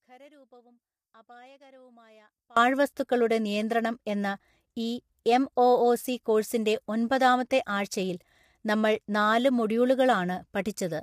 പാഴ് വസ്തുക്കളുടെ നിയന്ത്രണം എന്ന ഈ എം.ഒ.ഒ.സി. കോഴ്സിന്റെ ഒൻപതാമത്തെ ആഴ്ചയിൽ നമ്മൾ നാല് മോഡ്യൂളുകൾആണ് പഠിച്ചത്.